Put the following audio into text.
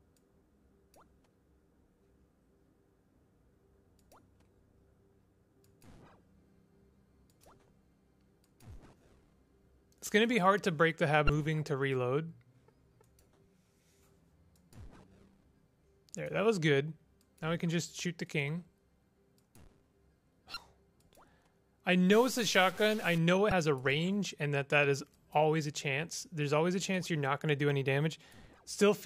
It's going to be hard to break the habit moving to reload. There, that was good. Now we can just shoot the king. I know it's a shotgun. I know it has a range and that that is always a chance. There's always a chance you're not going to do any damage. Still